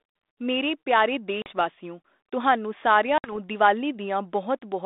ਮੇਰੇ ਪਿਆਰੇ ਦੇਸ਼ਵਾਸੀਓ, ਤੁਹਾਨੂੰ ਸਾਰਿਆਂ ਨੂੰ ਦੀਵਾਲੀ ਦੀਆਂ ਬਹੁਤ ਬਹੁਤ